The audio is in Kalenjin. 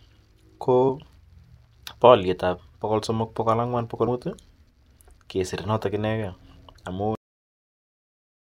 ko pa aliet pokol somok pokol ang'wan pokol. muht kesir notok ineteke, amu